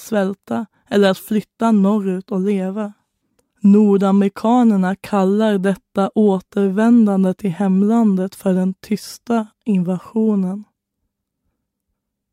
svälta eller att flytta norrut och leva. Nordamerikanerna kallar detta återvändande till hemlandet för den tysta invasionen.